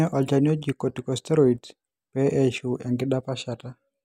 olchani oji Corticosteroids pee eishu enkidapashata